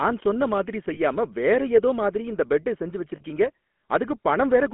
நான் சொன்ன மாதிரி செய்யாம வேற ஏதோ மாதிரி இந்த பெட்டை செஞ்சு வெச்சிருக்கீங்க, அதுக்குப் பணம் வேற